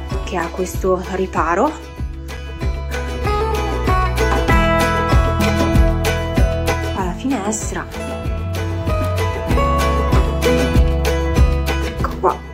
che ha questo riparo alla finestra